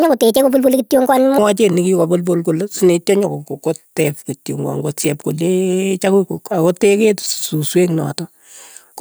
konyokoteche ko pulpuli kityongan mwacheet nikikopulpul kole sineityo nyoko ko- koteech kityong'an kosheep koleech akoi ko akotekeet susweek notok, ko